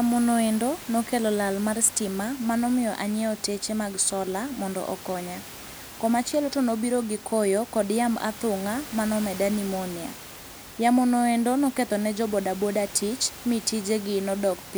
Yamono endo nokelo lal mar stima manomiyo anyiewo teche mag sola mondo okonya. Komachielo to nobiro gi koyo kod yamb athung'a manomeda Nimonia. Yamonoendo noketho ne jo bodaboda tich, mi tijegi nodok